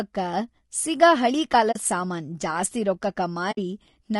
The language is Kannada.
ಸಿಗ ಹಳೀಕಾಲದ್ ಸಾಮಾನ್‌ ಜಾಸ್ತಿ ರೊಕ್ಕಕ ಮಾರಿ